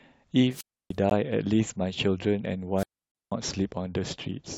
if die at least my children and wife not sleep on the streets